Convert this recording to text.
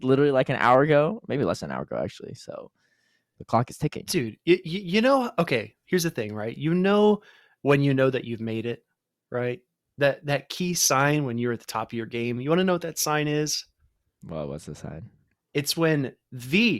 literally like an hour ago, maybe less than an hour ago, actually. So the clock is ticking. Dude, you, you know, okay, here's the thing, right? You know when you know that you've made it, right? That that key sign when you're at the top of your game. You want to know what that sign is? Well, what's the sign? It's when the